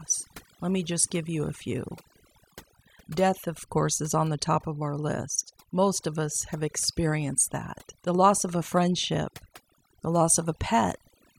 loss. Let me just give you a few. Death, of course, is on the top of our list. Most of us have experienced that. The loss of a friendship, the loss of a pet,